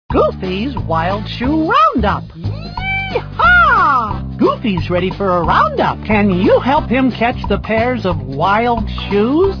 Goofy's Wild Shoe Roundup. Yeehaw! Goofy's ready for a roundup. Can you help him catch the pairs of wild shoes?